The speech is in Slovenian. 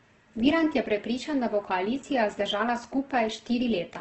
Virant je prepričan, da bo koalicija zdržala skupaj štiri leta.